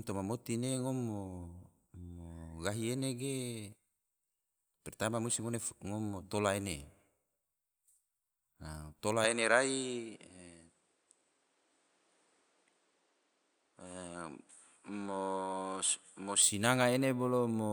toma moti ne ngom mo gahi ene ge, pertama musti ngom mo tola ene, tola ene rai mo sinanga ene bolo, mo